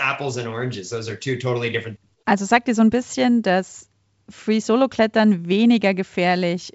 Also sagt ihr so ein bisschen, dass Free-Solo-Klettern weniger gefährlich